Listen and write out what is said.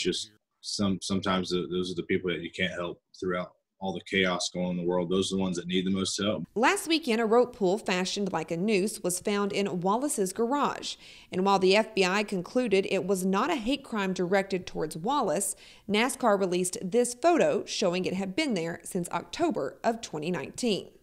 just some sometimes those are the people that you can't help throughout all the chaos going on in the world, those are the ones that need the most help. Last weekend, a rope pull fashioned like a noose was found in Wallace's garage. And while the FBI concluded it was not a hate crime directed towards Wallace, NASCAR released this photo showing it had been there since October of 2019